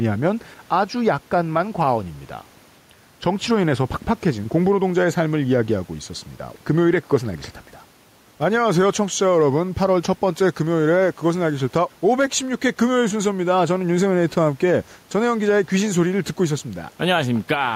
정리하면 아주 약간만 과언입니다. 정치로 인해서 팍팍해진 공부노동자의 삶을 이야기하고 있었습니다. 금요일에 그것은 알기 싫답니다. 안녕하세요 청취자 여러분 8월 첫 번째 금요일에 그것은 알기 싫다 516회 금요일 순서입니다. 저는 윤세민 에이터와 함께 전혜영 기자의 귀신 소리를 듣고 있었습니다. 안녕하십니까